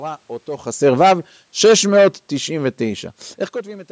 אותו חסר ו', 699. איך כותבים את